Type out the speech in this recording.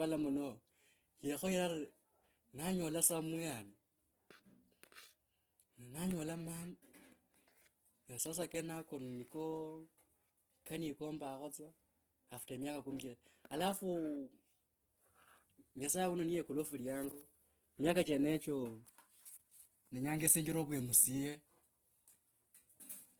muno yekhoere arii nanyola samwana. Nanyola mama ne sasa kenako niko kenikomba vutsa after miaka kumi chilya. Alafu nyasaye niyekula fuliango miaka kumi cheneoho nenya esinjire vu mca.